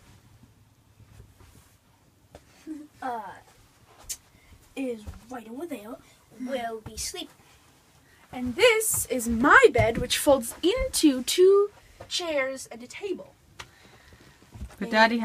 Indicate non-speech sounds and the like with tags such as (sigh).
(laughs) uh, is right over there, will be sleeping. And this is my bed, which folds into two chairs and a table. But Daddy